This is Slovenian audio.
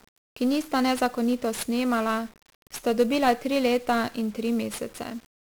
ki nista nezakonito snemala, sta dobila tri leta in tri mesece.